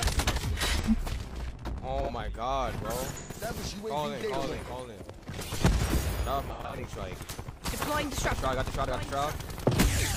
Behind, bro. Yeah, Oh my god, bro. call in, call in, call in. Get have my lightning strike. Deploying destruction. I got the shot, I got the shot.